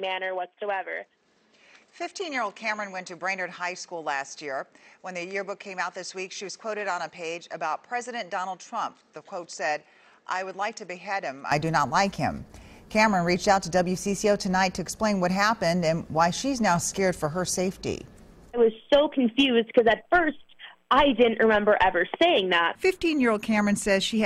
manner whatsoever. 15 year old Cameron went to Brainerd High School last year. When the yearbook came out this week, she was quoted on a page about President Donald Trump. The quote said, I would like to behead him. I do not like him. Cameron reached out to WCCO tonight to explain what happened and why she's now scared for her safety. I was so confused because at first I didn't remember ever saying that. 15 year old Cameron says she